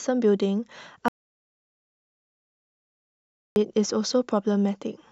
building IT is also problematic